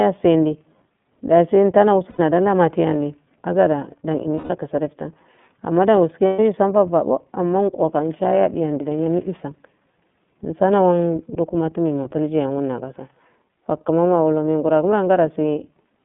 yasende dasi umtana usumnada lla yatiyamde azara dane misakaso doftun ammdan uskiya amma kwa ko sayagiya umdudanyo mibisan nsanawan lukumantumin njiya nnaguan fagguma wawulon mengorowa gula dase